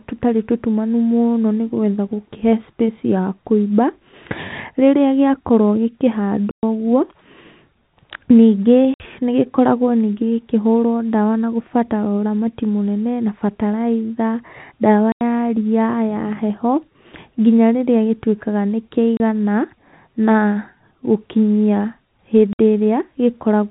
tũtarĩ tũtumanu mũno nĩgetha gũkĩhe space ya kũimba, rĩrĩa gĩakorwo gĩkĩhandwo ũguo, ningĩ nĩ gĩkoragwo ningĩ gĩkĩhũrwo ndawa na gũbatara ũramati mũnene, na bataraitha, ndawa ya ria, ya heho, nginya rĩrĩa gĩtuĩkaga nĩ kĩaigana, na gũkinyia hĩndĩ ĩrĩa gĩkoragwo